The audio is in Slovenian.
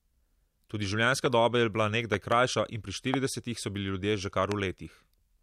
Tudi življenjska doba je bila nekdaj krajša in pri štiridesetih so bili ljudje že kar v letih.